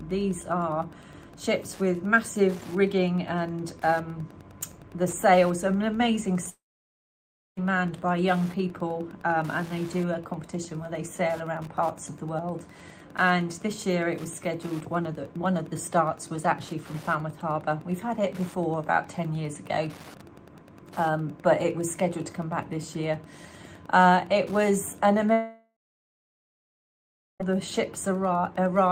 these are ships with massive rigging and um, the sales an amazing site manned by young people um, and they do a competition where they sail around parts of the world and this year it was scheduled one of the one of the starts was actually from Falmouth Harbour we've had it before about 10 years ago um, but it was scheduled to come back this year uh, it was an the ships arri